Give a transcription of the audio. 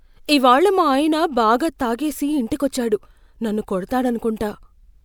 ఇవాళ్ళ మా ఆయన బాగా తాగేసి ఇంటికొచ్చాడు. నన్ను కొడతాడనుకుంటా.